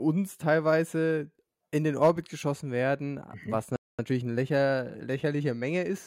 uns teilweise in den Orbit geschossen werden, mhm. was natürlich eine lächer, lächerliche Menge ist,